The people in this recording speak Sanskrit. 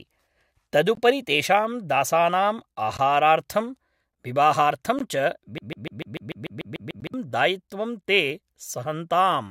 तदुपरि तेषां दासानाम् आहारार्थं, विवाहार्थं च दायित्वं ते सहन्ताम्।